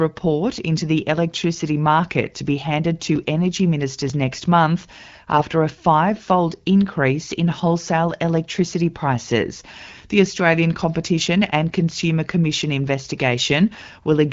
report into the electricity market to be handed to energy ministers next month after a five fold increase in wholesale electricity prices. The Australian Competition and Consumer Commission investigation will